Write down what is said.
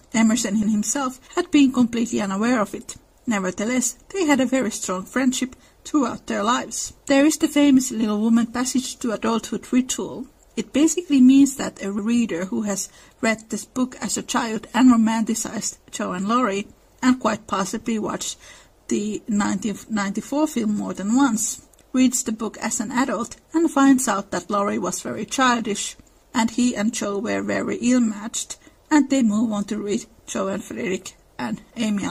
Emerson himself had been completely unaware of it. Nevertheless, they had a very strong friendship throughout their lives. There is the famous Little Woman Passage to Adulthood ritual. It basically means that a reader who has read this book as a child and romanticized Jo and Laurie, and quite possibly watched the 1994 film more than once, reads the book as an adult and finds out that Laurie was very childish, and he and Jo were very ill-matched, and they move on to read Jo and Frederick and Amy and